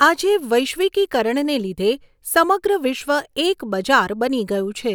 આજે વૈશ્વિકીકરણને લીધે સમગ્ર વિશ્વ એક બજાર બની ગયું છે.